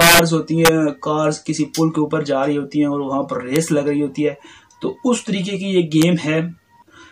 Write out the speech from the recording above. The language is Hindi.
कार्स होती हैं कार्स किसी पुल के ऊपर जा रही होती हैं और वहाँ पर रेस लग रही होती है तो उस तरीके की ये गेम है